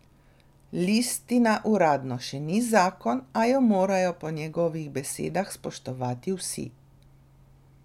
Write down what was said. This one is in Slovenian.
Listina uradno še ni zakon, a jo morajo po njegovih besedah spoštovati vsi.